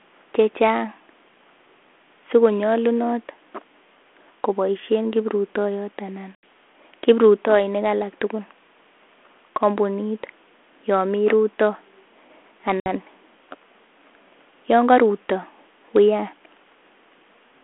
chechang sikonyolunot koboisien kiprutoiyot anan kiprutoinik alak tugul kampunit yon mii rutoo anan yon koruto uyan,